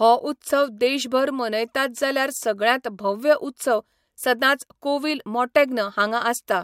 हो उत्सव देशभर मनयतात जाल्यार सगळ्यांत भव्य उत्सव सदांच कोव्हिल मॉंटॅग्न हांगा आसता.